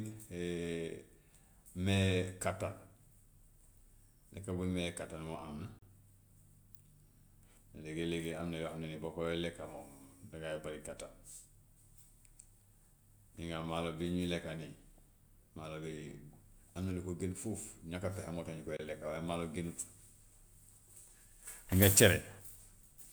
maye kattan, lekka buy maye kattan moom am na. Léegi-léegi am na yoo xam ne nii boo koy lekk moom dangay bëri kattan. Gis nga maalo bii ñuy lekka ni, maalo bi am na lu ko gën fuuf, ñàkka pexe moo tax ñu koy lekka waaye maalo gënut. Gis nga cere,